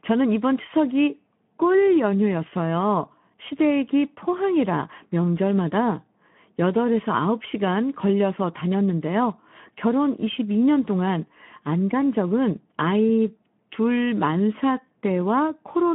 저는 이번 추석이 꿀 연휴였어요. 시댁이 포항이라 명절마다 8에서 9시간 걸려서 다녔는데요. 결혼 22년 동안 안 간 적은 아이 둘 만삭 때와 코로나